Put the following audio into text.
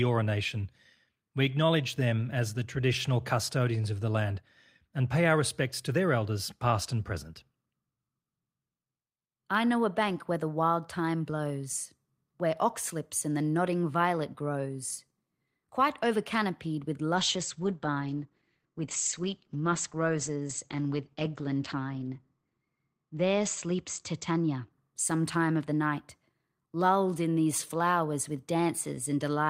Eora Nation. We acknowledge them as the traditional custodians of the land and pay our respects to their elders, past and present. I know a bank where the wild thyme blows, where oxlips and the nodding violet grows, quite over canopied with luscious woodbine with sweet musk roses and with eglantine. There sleeps Titania, some time of the night, lulled in these flowers with dances and delight.